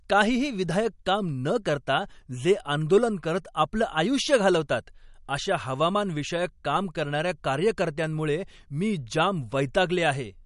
काहीही विधायक काम न करता जे आंदोलन करत आपलं आयुष्य घालवतात अशा हवामानविषयक काम करणाऱ्या कार्यकर्त्यांमुळे मी जाम वैतागले आहे.